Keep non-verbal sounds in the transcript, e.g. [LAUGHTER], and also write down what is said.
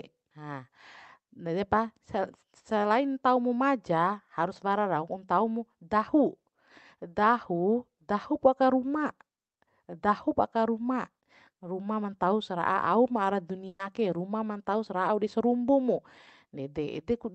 [HESITATION] nede pa se [HESITATION] selain ntau mu maja harus wara rau ntau mu dahu dahu dahu po aka ruma dahup aka ruma ruma ma ntau sara'a auma ara dunia ake ruma ma ntausa ra'a au dei sarumbu mu nede ede ku